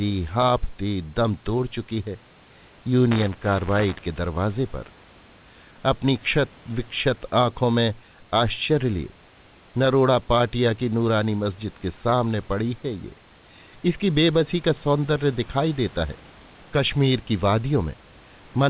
हाँफती दम तोड़ चुकी है यूनियन कार्बाइड के दरवाजे पर अपनी क्षत विक्षत आंखों में आश्चर्य लिए नरोड़ा पाटिया की नूरानी मस्जिद के सामने पड़ी है ये इसकी बेबसी का सौंदर्य दिखाई देता है कश्मीर की वादियों में